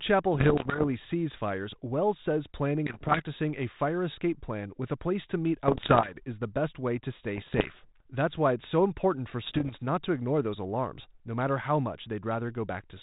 Chapel Hill rarely sees fires, Wells says planning and practicing a fire escape plan with a place to meet outside is the best way to stay safe. That's why it's so important for students not to ignore those alarms, no matter how much they'd rather go back to